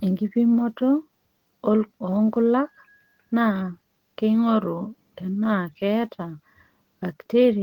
ina kipimoto oonkulak naa keing'oru tenaa keeta bakiteria